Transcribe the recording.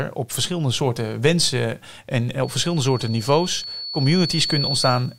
er op verschillende soorten wensen en op verschillende soorten niveaus communities kunnen ontstaan